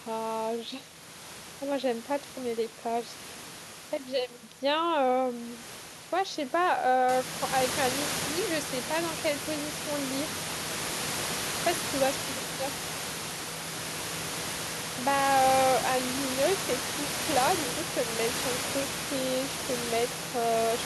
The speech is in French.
pages. Moi, j'aime pas tourner les pages. En fait, j'aime bien, euh, tu vois, je sais pas, euh, quand- avec un livre physique, je sais pas dans quelle position le lire. Je sais pas si tu vois ce que je veux dire. Bah, euh, un livre numérique, c'est tout plat, du coup, je peux me mettre sur le côté, je peux me mettre, euh, je